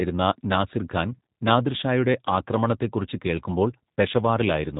നാസിർ ഖാൻ, നാദിർഷായുടെ ആക്രമണത്തെക്കുറിച്ച് കേൾക്കുമ്പോൾ പെഷവാറിലായിരുന്നു.